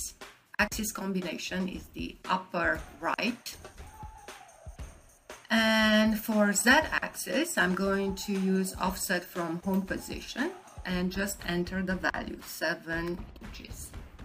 Axis combination is the upper right. And for z-axis, I'm going to use offset from home position and just enter the value, 7 inches.